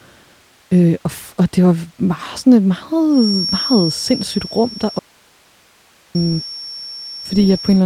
Øh, og, og det var meget, sådan et meget, meget sindssygt rum, der Øh, fordi jeg på en eller